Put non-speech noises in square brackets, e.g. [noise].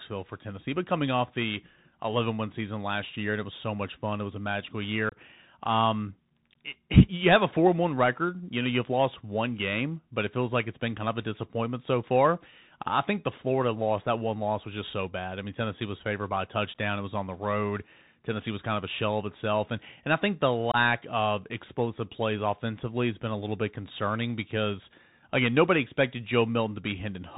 Knoxville for Tennessee, but coming off the 11-1 season last year and it was so much fun. It was a magical year. Um, it, [laughs] you have a 4-1 record. You know, you've lost one game, but it feels like it's been kind of a disappointment so far. I think the Florida loss, that one loss was just so bad. I mean, Tennessee was favored by a touchdown. It was on the road. Tennessee was kind of a shell of itself. And, and I think the lack of explosive plays offensively has been a little bit concerning because, again, nobody expected Joe Milton to be Hendon